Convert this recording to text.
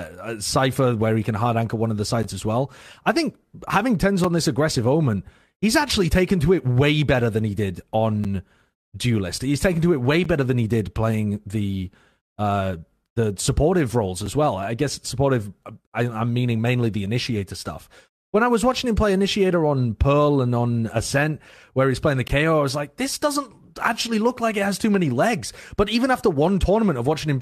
uh Cypher, where he can hard anchor one of the sides as well. I think having TenZ on this aggressive Omen, he's actually taken to it way better than he did on Duelist. He's taken to it way better than he did playing the uh, the supportive roles as well. I guess supportive, I, I'm meaning mainly the initiator stuff. When I was watching him play Initiator on Pearl and on Ascent, where he's playing the KAY/O, I was like, this doesn't actually look like it has too many legs. But even after one tournament of watching him